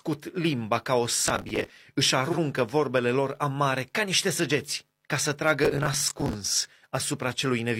ascut limba ca o sabie, își aruncă vorbele lor amare ca niște săgeți ca să tragă în ascuns asupra celui